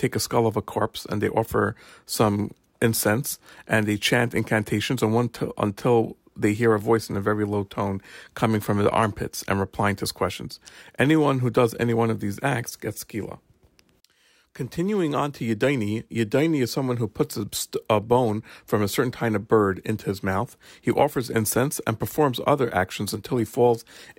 take a skull of a corpse and they offer some incense and they chant incantations t- until they hear a voice in a very low tone coming from his armpits and replying to his questions. Anyone who does any one of these acts gets skila. Continuing on to Yedaini, Yedaini is someone who puts a, st- a, bone from a certain kind of bird into his mouth. He offers incense and performs other actions until he falls